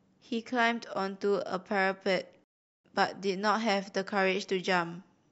he climbed onto a parapet but did not have the courage to jump